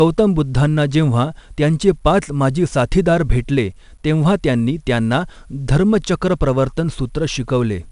गौतम बुद्धांना जेव्हा त्यांचे पाच माजी साथीदार भेटले तेव्हा त्यांनी त्यांना धर्मचक्रप्रवर्तन सूत्र शिकविले.